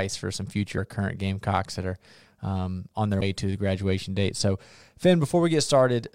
for some future or current Gamecocks that are um, on their way to the graduation date. So, Finn, before we get started,